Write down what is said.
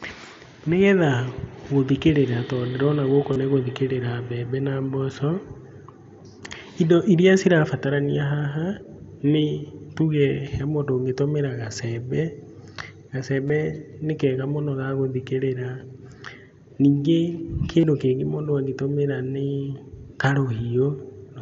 Nĩgetha gũthikĩrĩra tondũ ndĩrona gũkũ nĩ gũthikĩrĩra mbembe na mboco, indo iria cirabatarania haha nĩ tuge he mũndũ ũngĩtũmĩra gacembe, gacembe nĩ kega mũno ga gũthikĩrĩra, ningĩ kĩndũ kĩngĩ mũndũ angĩtũmĩra nĩ karũhiũ,